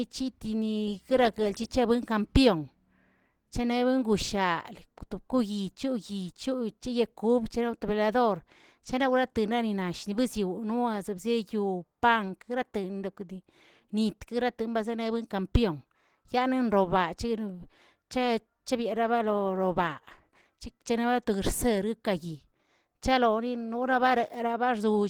chitni gueralchiche kampeon, chenewen gushaa alekuyichshhu yichu cheyekob no to velador cheralati ninena yibiziwꞌno zibzeyo pangrakaten nitgarakaten basen win kampeon, yanen robachi che chebierabalo robaa chikchenatobarsikeyi, chaloni nora baraerabarzyollabera